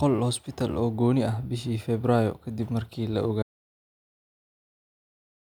qol hospital oo gooni ah bishii Febraayo kadib markii la ogaaday